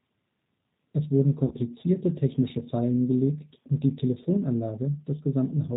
Es wurden komplizierte technische Fallen gelegt und die Telefonanlage des gesamten